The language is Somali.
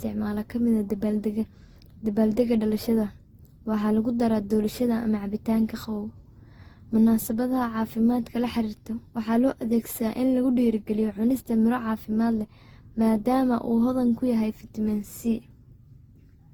isticmalah sitha dabaldegya dalashada, waxalgu darah doroshada amah cabtanga Qawaw, munsabathaa cafimad ka laxarirtoh waxa lo adegsathah ini lagu derikaletoh cunestaa cafimad leeh madama oo hodan ugu yahay vitamin c